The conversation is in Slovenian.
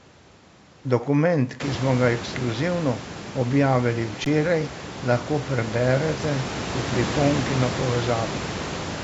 Dokument, ki smo ga ekskluzivno objavili včeraj, lahko preberete v priponki na povezavi.